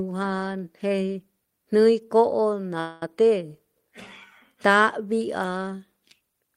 lujua jnɨi ko'o naá te ta'vii a